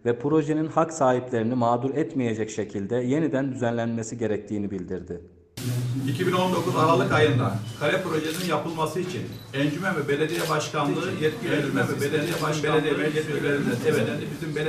ve projenin hak sahiplerini mağdur etmeyecek şekilde yeniden düzenlenmesi gerektiğini bildirdi. 2019 Aralık ayında kare projesinin yapılması için encüme ve belediye başkanlığı yetki verilmesi istendi. Bizim belediye meclis üyelerimiz evet dedi.